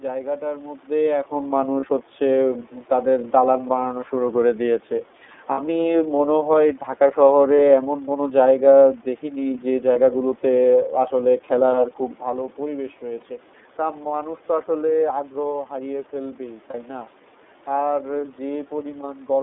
জায়গাটার মধ্যে এখন মানুষ হচ্ছে তাদের দালান বানানো শুরু করে দিয়েছে আমি মনে হয় ঢাকা শহরে এমন কোনো জায়গা দেখিনি যে জায়গাগুলোতে আসলে খেলার খুব ভালো পরিবেশ রয়েছে তা মানুষ তো আসলে আগ্রহ হারিয়ে ফেলবেই তাই না আর যে পরিমাণ গরম